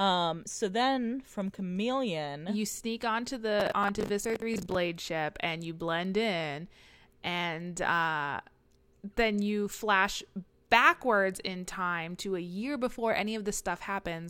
Um. So then, from Chameleon, you sneak onto the onto Visser 3's blade ship and you blend in, and uh, then you flash backwards in time to a year before any of this stuff happens,